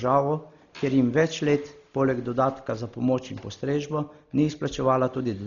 državo, ker jim več let, poleg dodatka za pomoč in postrežbo ni izplačevala tudi